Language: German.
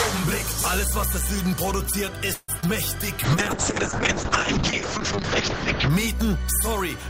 oben blickt. Alles, was der Süden produziert, ist mächtig. Mercedes-Benz, AMG, 65 Mieten. Sorry,